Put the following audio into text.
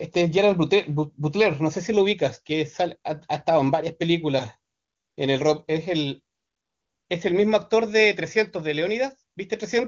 este es Gerard Butte- Bu- Butler, no sé si lo ubicas, que sal- ha, ha estado en varias películas en el rock, es el, es el mismo actor de trescientos de Leónidas, ¿viste trescientos